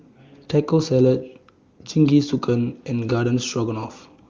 Taco Salad Jingisukan and Garden Stroganoff